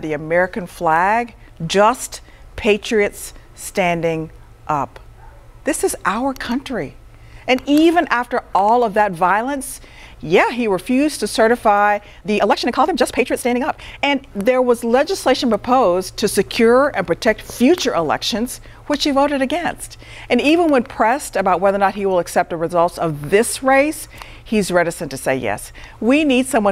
the American flag, just patriots standing up. This is our country. And even after all of that violence, yeah, he refused to certify the election and called them just patriots standing up. And there was legislation proposed to secure and protect future elections, which he voted against. And even when pressed about whether or not he will accept the results of this race, he's reticent to say yes. We need someone